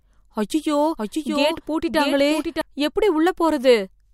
அய்யய்யோ கேட் பூட்டிட்டாங்களே எப்படி உள்ள போறது?